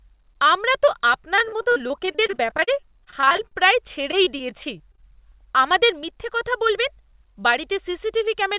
আমরা তো আপনার মতো লোকেদের ব্যাপারে হাল প্রায় ছেড়েই দিয়েছি, আমাদের মিথ্যে কথা বলবেন, বাড়িতে সিসিটিভি ক্যামেরা